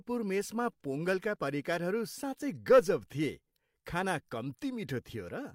मेसमा पोङ्गलका परिकारहरू साँच्चै गजब थिए। खाना कम्ती मिठो थियो र!